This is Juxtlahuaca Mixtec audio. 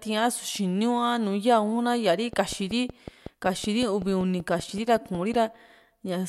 asu xini´un a nu ya´u na ya´ri kaxiri kaxiri uvi uni kaxiri ra kuu ri ra ña